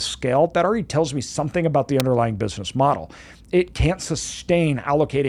scale, that already tells me something about the underlying business model. It can't sustain allocating